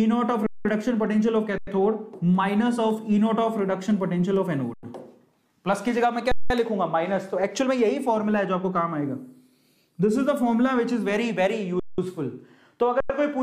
E naught of reduction potential of cathode minus of E naught of reduction potential of anode plus की जगह मैं क्या लिखूंगा minus तो एक्चुअल में यही फॉर्मूला है जो आपको काम आएगा this is the formula which is very very useful तो अगर कोई